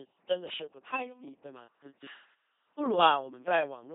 真的是不太容易，对吗？不如啊，我们在网络